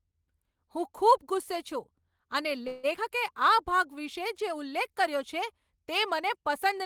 હું ખૂબ ગુસ્સે છું અને લેખકે આ ભાગ વિશે જે ઉલ્લેખ કર્યો છે, તે મને પસંદ